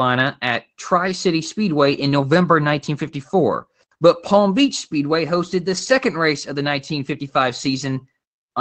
Carolina at Tri City Speedway in November 1954. But Palm Beach Speedway hosted the second race of the 1955 season